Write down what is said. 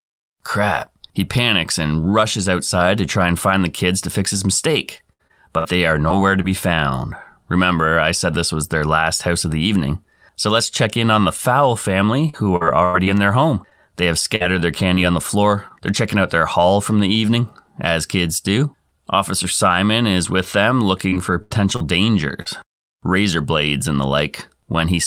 Crap. He panics and rushes outside to try and find the kids to fix his mistake, but they are nowhere to be found. Remember, I said this was their last house of the evening. So let's check in on the Fowle family, who are already in their home. They have scattered their candy on the floor. They're checking out their haul from the evening, as kids do. Officer Simon is with them looking for potential dangers, razor blades and the like, when he